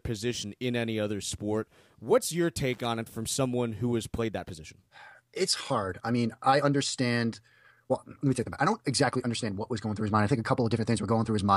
position in any other sport. What's your take on it from someone who has played that position? It's hard. I mean, I understand well, let me take that back. I don't exactly understand what was going through his mind. I think a couple of different things were going through his mind